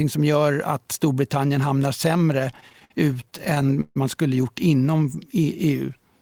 som gör att Storbritannien hamnar sämre ut än man skulle gjort inom EU. E